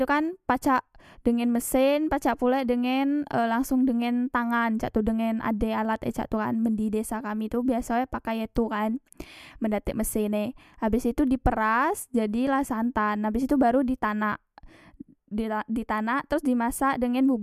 itu kan pacak dengen mesen pacak pulek dengen e langsong dengen tangan cak itu dengen ade alat e cak tu kan men di desa kami tu biasoe pakai itu kan men dak tek mesin e habis itu diperas jadilah santan nah abes itu baru di tanak di la ditanak teros dimasak dengen bubur